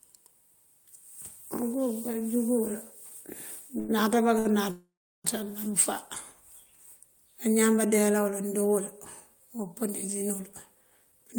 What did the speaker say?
Uguk ná ajúngël, mëënántá bánkëenántá ná bëfá nëëñaŋ báandeelawul niidúuwul, upëníi dí nël,